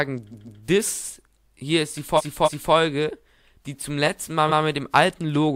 sagen, das hier ist die Folge, die zum letzten Mal mit dem alten Logo